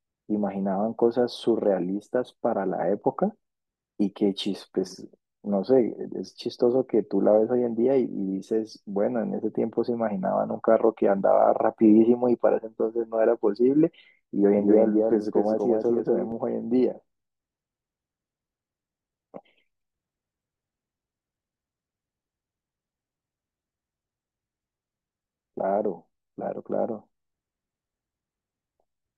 imaginaban cosas surrealistas para la época y que chis, pues, no sé, es chistoso que tú la ves hoy en día y, y dices, bueno, en ese tiempo se imaginaban un carro que andaba rapidísimo y para ese entonces no era posible y hoy en día, pues, ¿cómo así? Eso lo tenemos hoy en día. Claro, claro, claro.